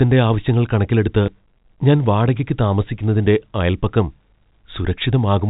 ആവശ്യങ്ങൾ കണക്കിലെടുത്ത് ഞാൻ വാടകയ്ക്ക് താമസിക്കുന്നതിന്റെ അയല്പക്കം സുരക്ഷിതമാകുമോ